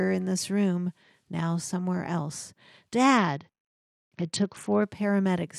in this room, now somewhere else. Dad! It took four paramedics